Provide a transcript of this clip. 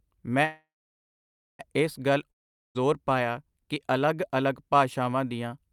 ਮੈਂ ਇਸ ਗੱਲ ਜ਼ੋਰ ਪਾਇਆ ਕਿ ਅਲੱਗ-ਅਲੱਗ ਭਾਸ਼ਾਵਾਂ ਦੀਆਂ